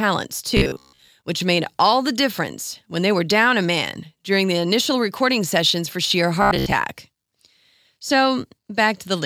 talents, too, which made all the difference when they were down a man during the initial recording sessions for Sheer Heart Attack. So, back to the